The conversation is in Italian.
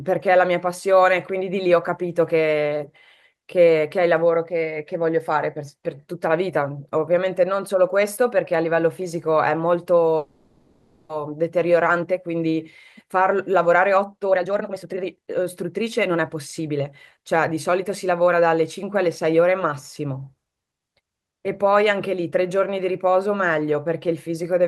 perché è la mia passione, quindi di lì ho capito che, che- che è il lavoro che, che voglio fare per, per tutta la vita. Ovviamente non solo questo, perché a livello fisico è molto deteriorante, quindi far lavorare 8 ore al giorno come istruttrice eh, istruttrice non è possibile cioè, di solito si lavora dalle 5 alle 6 ore massimo. E poi anche lì tre giorni di riposo meglio, perché il fisico deve